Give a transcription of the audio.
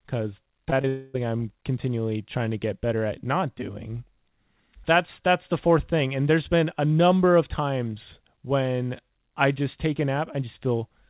because that is something I'm continually trying to get better at not doing. That's that's the fourth thing. And there's been a number of times when I just take a nap, I just feel